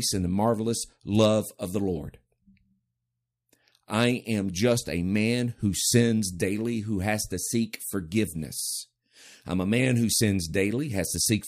and the marvelous love of the Lord. I am just a man who sins daily, who has to seek forgiveness. I'm a man who sins daily, has to seek